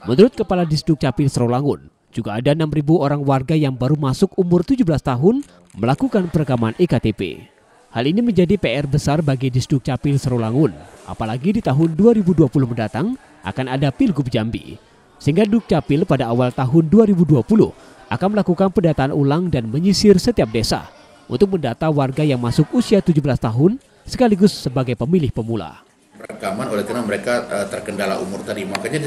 Menurut Kepala Disduk Capil Serulangun, juga ada 6.000 orang warga yang baru masuk umur 17 tahun melakukan perekaman EKTP. Hal ini menjadi PR besar bagi Disduk Capil Serulangun, apalagi di tahun 2020 mendatang akan ada Pilgub Jambi. Sehingga Dukcapil pada awal tahun 2020 akan melakukan pendataan ulang dan menyisir setiap desa untuk mendata warga yang masuk usia 17 tahun sekaligus sebagai pemilih pemula. Rekaman oleh karena mereka eh, terkendala umur tadi, makanya